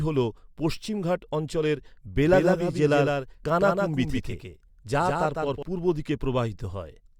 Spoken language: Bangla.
হল পশ্চিম ঘাট অঞ্চলের বেলাগাভি জেলার কানাকুম্বি থেকে, যা তারপর পূর্ব দিকে প্রবাহিত হয়।